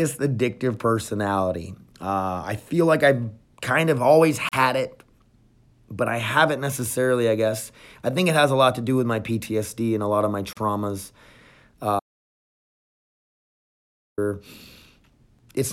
addictive personality. Uh, I feel like I've kind of always had it, but I haven't necessarily, I guess. I think it has a lot to do with my PTSD and a lot of my traumas uh, after it's